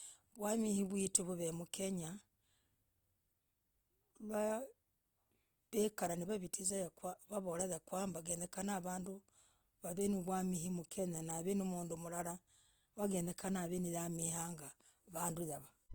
Mwamwivitu mmwe mkenya. Vaa wekanavavitiza yakwamba vavola yakwamba henyekana, vanduu mlalah wegenyekana, wamigaa, vaduu havoo.